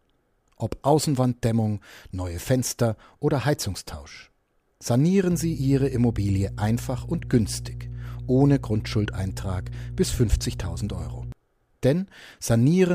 Ob Außenwanddämmung, neue Fenster oder Heizungstausch. Sanieren Sie Ihre Immobilie einfach und günstig, ohne Grundschuldeintrag bis 50.000 Euro. Denn Sanieren